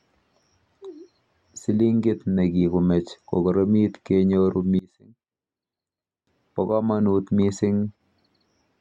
silingit nekikomech kokoromit kenyoru mising. Po komonut mising